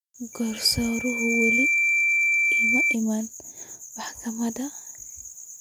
Garsooruhu weli ma iman maxkamada.